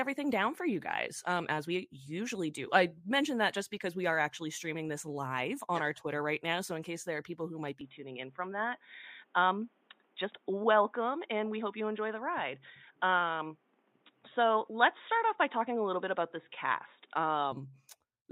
everything down for you guys um, as we usually do. I mentioned that just because we are actually streaming this live on our Twitter right now. So, in case there are people who might be tuning in from that, um, just welcome and we hope you enjoy the ride. Um, so let's start off by talking a little bit about this cast. Um, we